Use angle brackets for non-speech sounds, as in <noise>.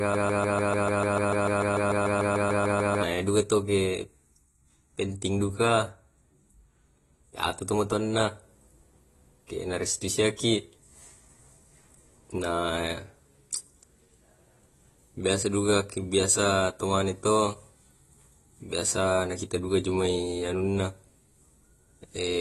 Na eh duka to ge <hesitation> penting duka atau tu nna te na restui seki na <noise> na biasa duka biasa ko teanuito biasa naki te duka jomai anunna ehh